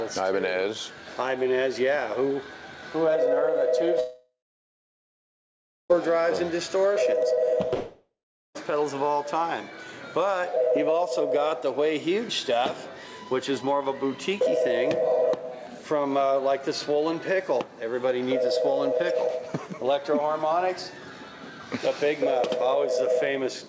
Ibanez. Too. Ibanez, yeah. Who who hasn't heard of a tube overdrives and distortions. pedals of all time. But you've also got the way huge stuff, which is more of a boutiquey thing, from uh, like the Swollen Pickle. Everybody needs a Swollen Pickle. Electro Harmonix. The Big Muff, always a famous